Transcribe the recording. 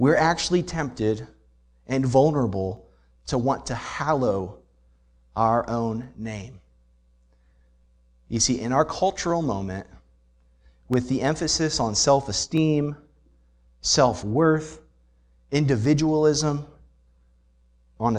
We're actually tempted and vulnerable to want to hallow our own name. You see, in our cultural moment, with the emphasis on self esteem, self worth, individualism, on